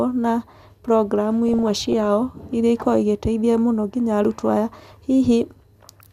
na program imwe ciao iria ikoragwo igĩteithia nginya arutwo aya. Hihi